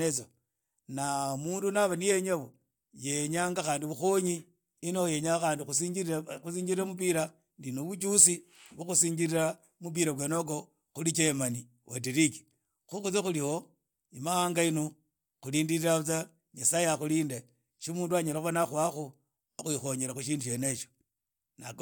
yityo, na mundu na yenya bukonyi inoho yenya kusingitsa mupira ndi no vujuzi bwo kusinjila mupira khwene hiwgo khuli chairman wa tiriki khu khutsa khuriho imahanga ino khulindira tsa nyasaye akhulinde tso mundu anyala khuba na khuhaku khwikhonyera khu shindu shyene hisho nah ago